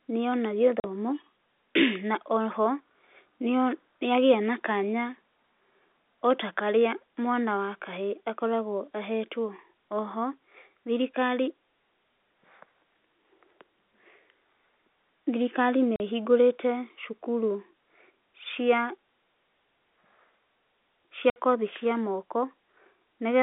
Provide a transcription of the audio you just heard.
nĩona gĩthomo, na oho nĩagĩa na kanya otakarĩa mwana wa kahĩĩ akoragũo ahetwo. Oho, thirikari thirikari nĩ ĩhingũrĩte cukuru cia cia kothi cia moko